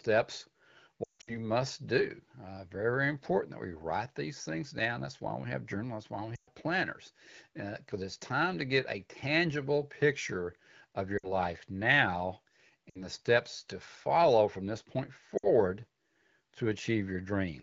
steps what you must do. Uh, very, very important that we write these things down. That's why we have That's why we have planners, because uh, it's time to get a tangible picture of your life now and the steps to follow from this point forward to achieve your dreams.